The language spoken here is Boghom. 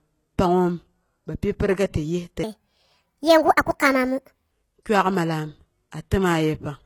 pangngoom bapyi pi riga ti yistaye, yegu a kuk kaamamul quak mallam a təma yepong